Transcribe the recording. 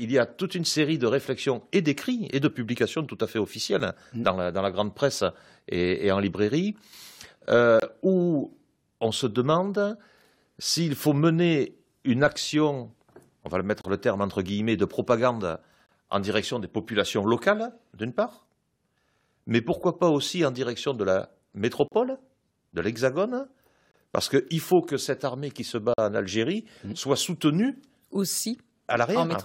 il y a toute une série de réflexions et d'écrits et de publications tout à fait officielles mm. dans, la, grande presse et, en librairie, euh, où on se demande s'il faut mener une action, on va le mettre le terme entre guillemets, de propagande en direction des populations locales, d'une part, mais pourquoi pas aussi en direction de la métropole, de l'Hexagone, parce qu'il faut que cette armée qui se bat en Algérie mmh. soit soutenue. Aussi. À l'arrière. En